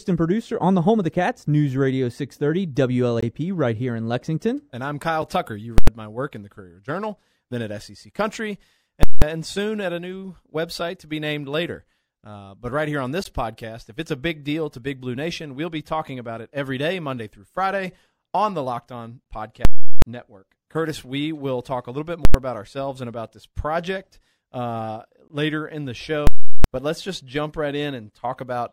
and producer on the home of the Cats, News Radio 630 WLAP, right here in Lexington. And I'm Kyle Tucker. You read my work in the Courier Journal, then at SEC Country, uh, and soon at a new website to be named later. Uh, but right here on this podcast, if it's a big deal to Big Blue Nation, we'll be talking about it every day, Monday through Friday, on the Locked On Podcast Network. Curtis, we will talk a little bit more about ourselves and about this project uh, later in the show. But let's just jump right in and talk about